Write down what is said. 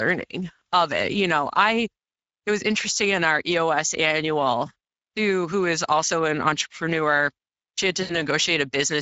learning of it. You know, I, it was interesting in our EOS annual, who, who is also an entrepreneur. She had to negotiate a business